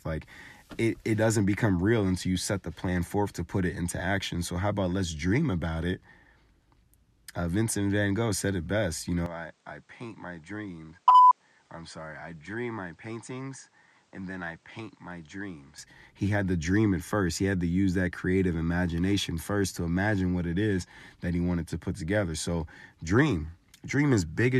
like it, it doesn't become real until you set the plan forth to put it into action so how about let's dream about it uh, vincent van gogh said it best you know i i paint my dreams i'm sorry i dream my paintings and then I paint my dreams. He had to dream at first. He had to use that creative imagination first to imagine what it is that he wanted to put together. So, dream. Dream as big